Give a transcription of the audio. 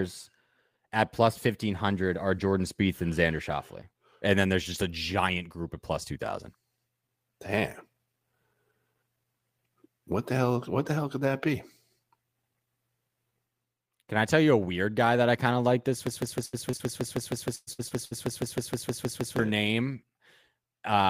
at plus fifteen hundred are Jordan Spieth and Xander Schauffele, and then there's just a giant group at plus two thousand. Damn. What the hell? What the hell could that be? Can I tell you a weird guy that I kind of like this? name. Uh,